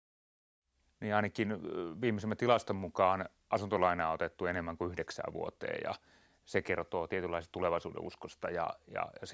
Niin ainakin viimeisimmän tilaston mukaan asuntolainaa on otettu enemmän kuin yhdeksään vuoteen ja se kertoo tietynlaisesta tulevaisuuden uskosta ja, ja